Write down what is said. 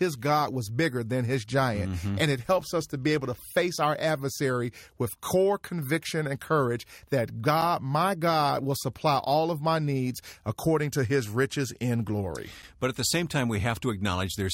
his God was bigger than his giant. Mm-hmm. And it helps us to be able to face our adversary with core conviction and courage that that God, my God, will supply all of my needs according to his riches in glory. But at the same time, we have to acknowledge there's